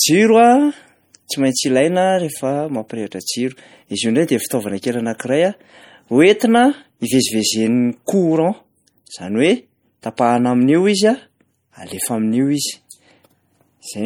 jiro a, tsy maintsy ilaina rehefa mampirehatra jiro. Izy io ndray dia fitaovana kely anankiray a hoentina ivezivezivezen'ny courant, zany hoe tapahana amin'io izy a, alefa amin'io izy, zay